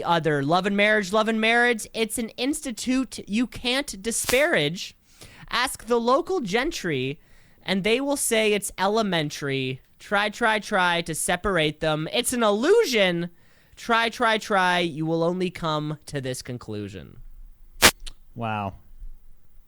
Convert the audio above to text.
other. Love and marriage, love and marriage. It's an institute you can't disparage. Ask the local gentry, and they will say it's elementary. Try, try, try to separate them. It's an illusion. Try, try, try. You will only come to this conclusion. Wow